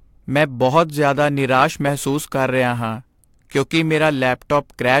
ਮੈਂ ਬਹੁਤ ਜ਼ਿਆਦਾ ਨਿਰਾਸ਼ ਮਹਿਸੂਸ ਕਰ ਰਿਹਾ ਹਾਂ ਕਿਉਂਕਿ ਮੇਰਾ ਲੈਪਟਾਪ ਕਰੈਸ਼